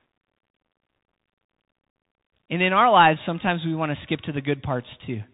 And in our lives, sometimes we want to skip to the good parts too.